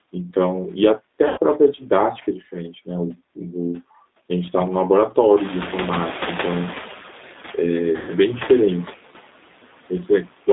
Então, e até própria didática é diferente, né? O, o- a gente está num laboratório de informática, então é, é bem diferente. Bem diferente. O